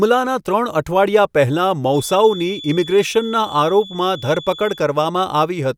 હુમલાના ત્રણ અઠવાડિયા પહેલાં મૌસાઉની ઈમિગ્રેશનના આરોપમાં ધરપકડ કરવામાં આવી